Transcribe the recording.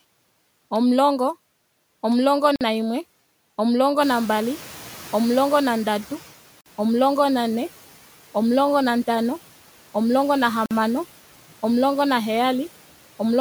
omulongo. omulongo nayimwe. omulingo nambali. omulongo na ndatu. omulongo nane. omulongo nantano. omulongo nahamano. omulongo naheyali. omulongo